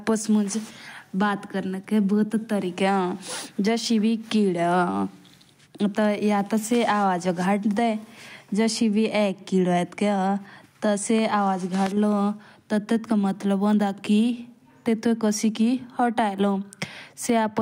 बट कोरनो के भुते तारिके मान। अभी-अभी किदे होन या तो से अवजो गड्डे, अभी-अभी एक बच्चा वगैरह होन। तो से आवाज घडलो टेटका मतलब होंडा की टेटुवे कोसिखी अतायेलो। से आप